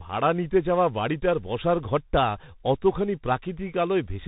ভাড়া নিতে চাওয়া বাড়িটার বসার ঘরটা অতখানি প্রাকৃতিক আলোয় ভেসে